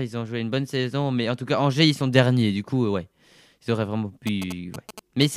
ils ont joué une bonne saison, mais en tout cas, Angers, ils sont derniers. Du coup, euh, ouais, ils auraient vraiment pu. Mais c'est